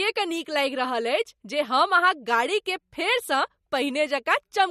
कऽ नीक लागि रहल अछि जे हम अहाँक गाड़ीकेँ फेरसँ पहिने जकाँ